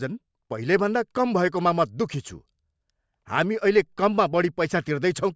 वजन पहिलेभन्दा कम भएकोमा म दुखी छु। हामी अहिले कममा बढी पैसा तिर्दैछौँ